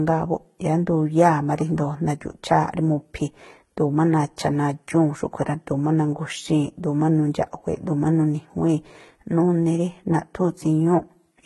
mangaa buꞌ, yáá nduyáa̱ má ríjndo̱o nadxu̱ꞌchááꞌ rí mu̱phi̱, ꞌdu̱u̱ má nacha̱ nadxúu̱n xúꞌkhui̱ rá, ꞌdu̱u̱ má nangu̱xii̱n, ꞌdu̱u̱ má nundxa̱ꞌjue̱, ꞌdu̱u̱ má nuni̱jŋuíi̱, nuni̱ rí naꞌthúún tsiñúu̱ꞌ,